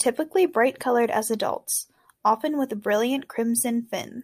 typically brightly coloured as adults, often with brilliant crimson fins.